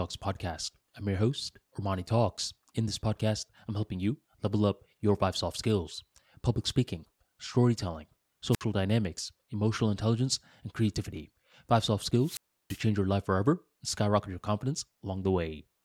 Talks podcast. I'm your host, Armani Talks. In this podcast, I'm helping you level up your five soft skills public speaking, storytelling, social dynamics, emotional intelligence, and creativity. Five soft skills change your life forever and skyrocket your confidence along the way.